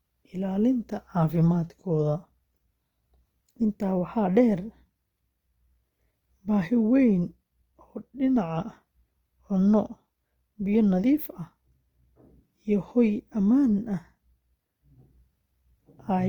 ilaalinta caafimaadkooda. Intaa waxaa dheer, baahi weyn oo dhinaca cunno, biyo nadiif ah, iyo hoy ammaan ah